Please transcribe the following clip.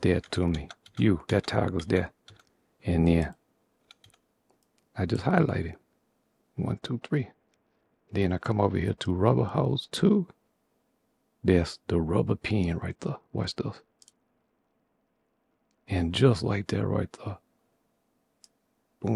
that to me. U, that toggles there. And then, I just highlight it. One, two, three. Then I come over here to Rubberhose two. That's the rubber pin right there. Watch this. And just like that right there. Boom